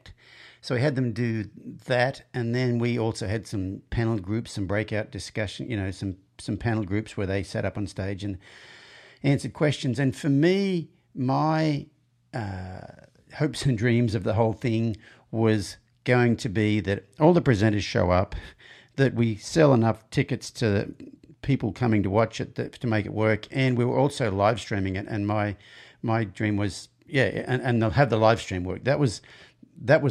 So we had them do that. And then we also had some panel groups, some breakout discussion, you know, some, some panel groups where they sat up on stage and answered questions. And for me, my uh, hopes and dreams of the whole thing was going to be that all the presenters show up, that we sell enough tickets to people coming to watch it that, to make it work, and we were also live streaming it. And my my dream was yeah, and, and they'll have the live stream work. That was that was